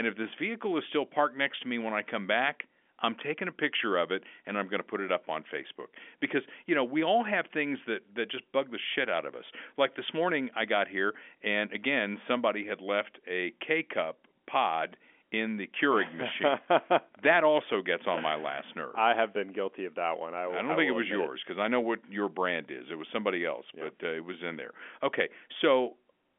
if this vehicle is still parked next to me when I come back, I'm taking a picture of it and I'm going to put it up on Facebook because you know we all have things that that just bug the shit out of us. Like this morning I got here and again somebody had left a K cup pod in the Keurig machine. that also gets on my last nerve. I have been guilty of that one. I w- I don't I think it was yours because I know what your brand is. It was somebody else, yeah. but uh, it was in there. Okay, so